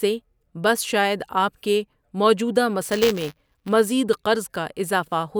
سے بس شاید آپ کے موجودہ مسئلے میں مزید قرض کا اضافہ ہو